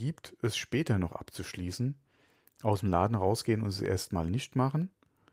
gibt, es später noch abzuschließen, aus dem Laden rausgehen und es erstmal nicht machen